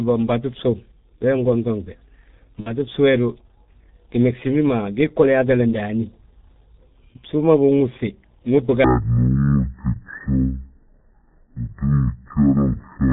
bo mbatu bsu wee ngontonte, mbatu bsu we du, gimegsin wi ma gii goliyatalu ndaan. Bsu ma bi unwúste, ndu bi gaadi mo unwústi bsu. Utúm gjooranŋ gsoonj,